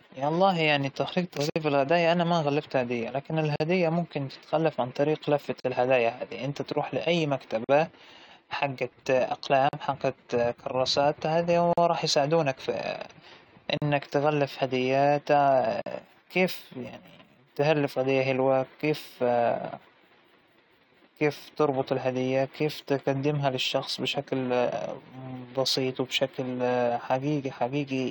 بنجيب ورق لف الهدايا، وا والشريطة منشان نربط بيها بالنهاية، بنقصقص ورق الهدايا على حجم الهدية، ونبدأ نغلفها وبنلزقه بشريط لاصق، بالأخير بنربط الشريطة بطريقة جمالية عليها، ونوضع كارت عليه إسم